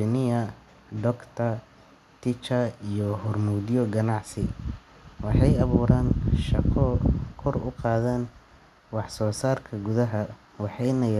engineer, doctor, teacher iyo hormuudyo ganacsi. Waxay abuuraan shaqo, kor u qaadaan waxsoosaarka gudaha, waxayna